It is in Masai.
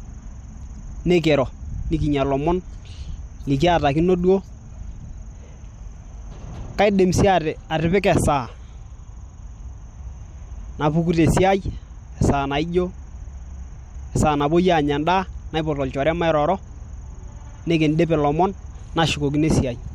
nikiro nikinyia ilomon likiatakino duo kaidim sii atipika esaa napuku tesiai esaa naijio esaa napuo aanya endaa naipot olchore mairoro nikindip ilomon nashukokino esiai.